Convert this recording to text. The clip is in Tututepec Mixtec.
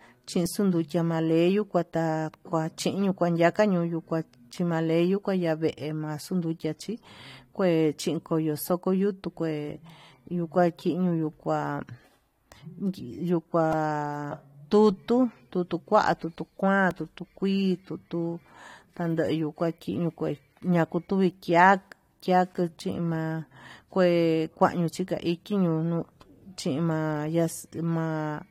chin xuu nduchia ñaleyu kua ta'a kuachiño kuayaka yuñio kuá, chimaleyu kuaxanve maxundukia chí kue chinkoyo xuku yuu yunkué yuu kua kiño yuu kua kii yuu kua tutu tutu kua tutu kuan tutu kuii tutu tandeyu kua tiño kue tuku ikia kiakuchima'a, kue kañuu chika iki ño'o chima yax chima'a